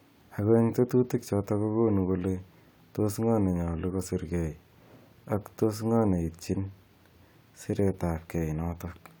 Ako eng tetutik chotok kokonu kole tos ngo ne nyalu kosir kei ako tos ngo ne itchin eng siret ab kei notok.